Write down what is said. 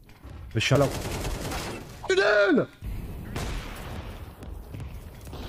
je suis alors. Je suis nul